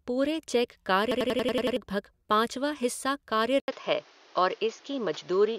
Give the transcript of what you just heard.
पूरे चेक कार्यबल लगभग पाँचवां हिस्सा कार्यरत है और इसकी मजदूरी